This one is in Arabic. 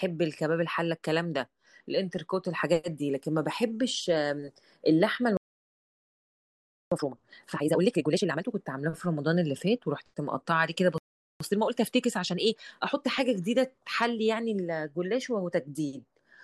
احب الكباب الحله الكلام ده الانتركوت الحاجات دي لكن ما بحبش آم، اللحمه المفرومه فعايزه اقول لك الجلاش اللي عملته كنت عاملاه في رمضان اللي فات ورحت مقطعه عليه كده بسطرمه قلت افتكس عشان ايه احط حاجه جديده تحلي يعني الجلاش وهو تجديد